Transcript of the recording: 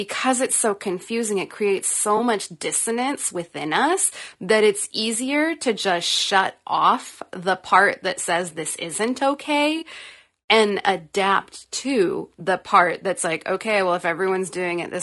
because it's so confusing, it creates so much dissonance within us that it's easier to just shut off the part that says this isn't okay and adapt to the part that's like, okay, well, if everyone's doing it, this